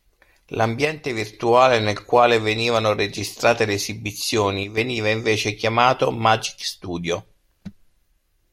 L'ambiente virtuale nel quale venivano registrate le esibizioni veniva invece chiamato "Magic Studio".